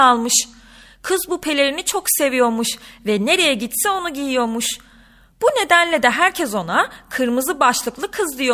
almış. Kız bu pelerini çok seviyormuş ve nereye gitse onu giyiyormuş. Bu nedenle de herkes ona kırmızı başlıklı kız